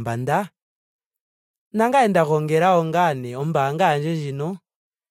shopombanda. nangame nda gongela wo. ngaa nee. ombaanga yandje ndjino.